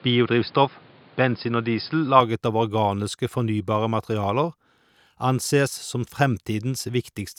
Biodrivstoff - bensin og diesel laget av organiske, fornybare materialer ansees som fremtidens viktigste